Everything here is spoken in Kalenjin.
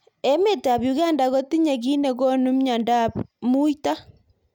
Emet ab Uganda kotinye ki nekonu mnyendo ab muito.